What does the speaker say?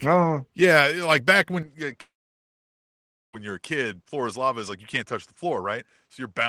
uh-huh. yeah, like back when you kids when you're a kid, floor is lava is like you can't touch the floor, right? So you're bouncing